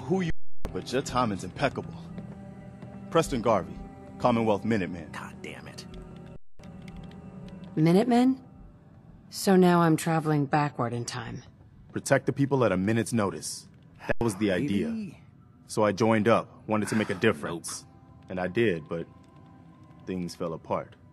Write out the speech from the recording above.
who you but your timing's impeccable. Preston Garvey, Commonwealth Minutemen. God damn it. Minutemen? So now I'm traveling backward in time. Protect the people at a minute's notice. That was the idea. So I joined up, wanted to make a difference. Nope. And I did, but things fell apart.